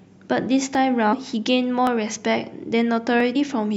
but this time round he gained more respect than notoriety from